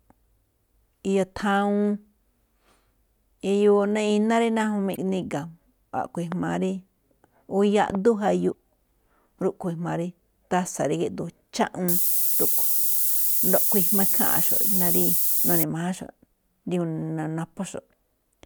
iya thawuun, eyoo iná náá rí ñajuun niꞌga̱. Akhue̱n ijmaa rí o yaꞌdú jayu, rúꞌkhue̱n ijmaa rí tása̱ rí géꞌdoo, cháꞌwuun rúꞌkhue̱n ijma ikháa̱nꞌxo̱ꞌ, ná rí nune̱ májánxo̱ꞌ, díjuun rí naphóxo̱ꞌ.